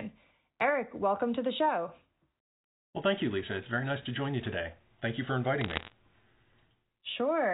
Eric, welcome to the show. Well, thank you, Lisa. It's very nice to join you today. Thank you for inviting me. Sure.